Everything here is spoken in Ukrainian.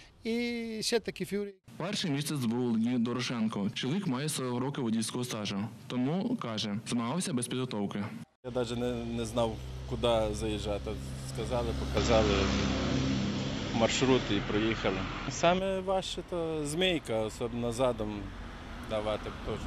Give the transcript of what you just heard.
І ще такі фігури. Перше місце збув Леонід Дорошенко. Чоловік має 40 років водійського стажу. Тому, каже, змагався без підготовки. Я навіть не, не знав, куди заїжджати. Сказали, показали. Маршрут і проїхали. Саме важче змійка, особливо задом давати, тому